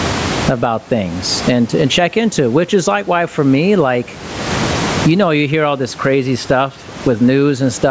about things and and check into, which is like why for me, like, you know, you hear all this crazy stuff with news and